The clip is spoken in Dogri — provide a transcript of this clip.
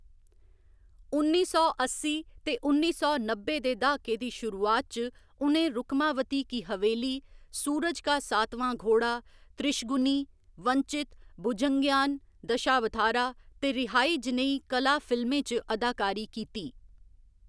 उन्नी सौ अस्सी ते उन्नी सौ नब्बै दे द्हाके दी शुरूआत च उ'नें रुक्मावती की हवेली, सूरज का सातवां घोड़ा, त्रिशगुनी, वंचित, भुजंगय्यान दशावथारा ते रिहाई जनेही कला फिल्में च अदाकारी कीती।